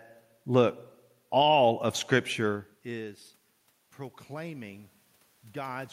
look, all of Scripture is proclaiming God's